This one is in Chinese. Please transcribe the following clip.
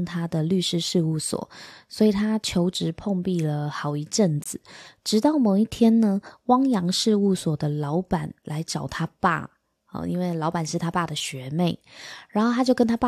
他的律师事务所，所以他求职碰壁了好一阵子。直到某一天呢，汪洋事务所的老板来找他爸，啊，因为老板是他爸的学妹，然后他就跟他爸